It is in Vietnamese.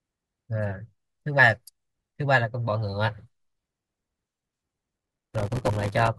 à, thứ ba thứ ba là con bọ ngựa rồi cuối cùng là cho